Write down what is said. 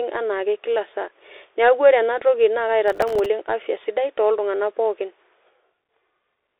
anaake kila saa, naaku ore enatoki naa kaitadamu oleng afya sidai too ltungana pookin.